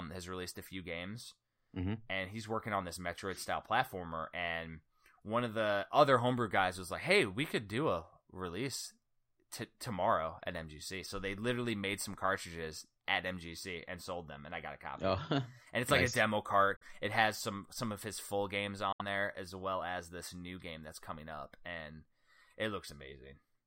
has released a few games, mm-hmm. and he's working on this Metroid style platformer, and one of the other homebrew guys was like, hey, we could do a release T- tomorrow at MGC. So they literally made some cartridges at MGC and sold them, and I got a copy. Oh. and it's like nice. a demo cart. It has some some of his full games on there, as well as this new game that's coming up, and it looks amazing.